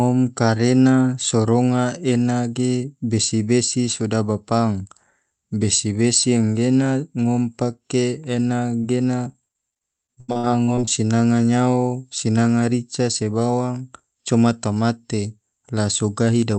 Ngom kare na so ronga ena ge besi-besi sodaba pang besi-besi nggena ngom pake ena gena maha ngom sinangan nyao, sinanga rica se bawang, coma tomate la sogahi